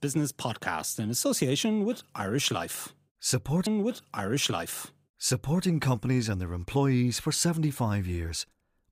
Business Podcast in association with Irish Life. Supporting companies and their employees for 75 years.